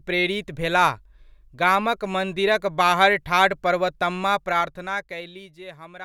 प्रेरित भेलाह, गामक मन्दिरक बाहरि ठाढ़ पर्वतम्मा प्रार्थना कयलीह जे हमरा